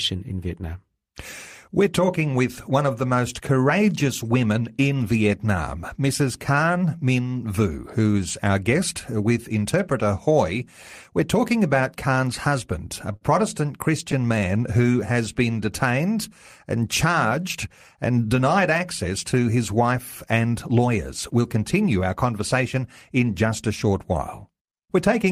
in Vietnam. We're talking with one of the most courageous women in Vietnam, Mrs. Khanh Minh Vu, who's our guest with interpreter Hoi. We're talking about Khanh's husband, a Protestant Christian man who has been detained and charged and denied access to his wife and lawyers. We'll continue our conversation in just a short while. We're taking